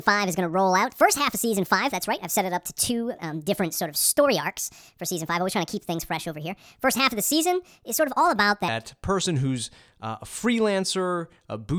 five is going to roll out. First half of season five, that's right. I've set it up to two um, different sort of story arcs for season five. Always trying to keep things fresh over here. First half of the season is sort of all about that person who's uh, a freelancer, a